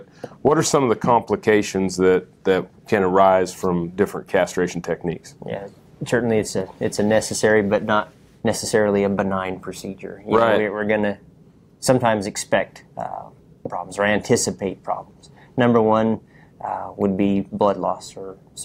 What are some of the complications that, that can arise from different castration techniques? Yeah, certainly it's a, it's a necessary but not necessarily a benign procedure. You right. Know, we're going to sometimes expect uh, problems or anticipate problems. Number one uh, would be blood loss or some